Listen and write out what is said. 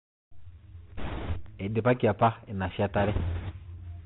Eidipaki apa inashetare